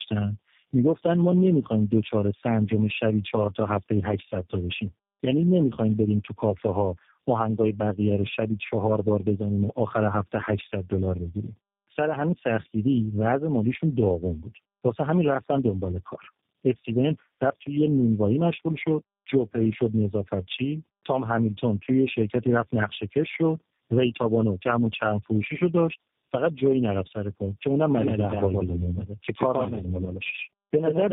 داشتن میگفتن ما نمیخوایم چهار سندروم شبی چهار تا هفته 800 تا بشیم یعنی نمیخوایم بریم تو کافه ها آهنگای بقیه رو شبی چهار بار بزنیم و آخر هفته 800 دلار بگیریم سر همین سختگیری وضع مالیشون داغون بود واسه همین رفتن دنبال کار استیون رفت توی یه نونوایی مشغول شد جو پری شد چی تام همیلتون توی یه شرکتی رفت نقشه کش شد ری تابانو که همون چرم فروشی شد داشت فقط جوی نرفت سر کار که اونم مریض احوال بود اون موقع که کار نداریم حالا بش به نظر